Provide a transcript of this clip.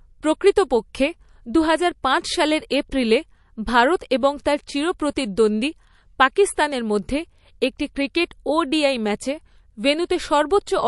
প্রকৃতপক্ষে, দুহাজার পাঁচ সালের এপ্রিলে ভারত এবং তার চির প্রতিদ্বন্দ্বী পাকিস্তানের মধ্যে একটি ক্রিকেট ওডিআই ম্যাচে ভেন্যুতে সর্বোচ্চ